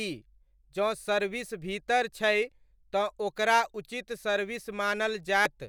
जँ सर्विस भीतर छै तँ ओकरा उचित सर्विस मानल जायत।